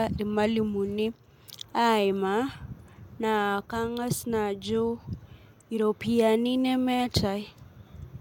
irmalimuni iaimaa naa kangas naake ajo iropiyiani nemeetae